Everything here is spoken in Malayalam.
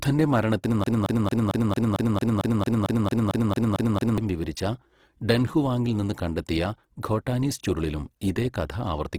ബുദ്ധന്റെ മരണത്തിന് ആദ്യം വിവരിച്ച ഡൻഹുവാങ്ങിൽ നിന്ന് കണ്ടെത്തിയ ഖോട്ടാനീസ് ചുരുളിലും ഇതേ കഥ ആവർത്തിക്കുന്നു.